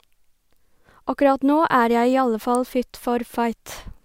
Akkurat nå er jeg i alle fall fit for fight.